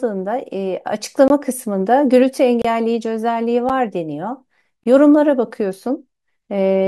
aldığında e, açıklama kısmında gürültü engelleyici özelliği var deniyor. Yorumlara bakıyorsun. E,